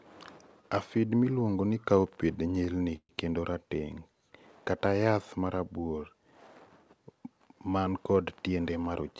afid miluongo cowpid nyilni kendo rateng' kata jath marabuor man kod tiende marochere